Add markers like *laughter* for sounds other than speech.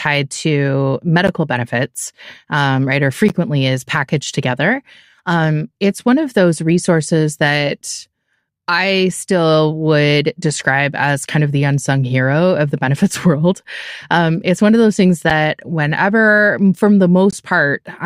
tied to medical benefits, um, right, or frequently is packaged together. Um, it's one of those resources that I still would describe as kind of the unsung hero of the benefits *laughs* world. Um, it's one of those things that, whenever, from the most part,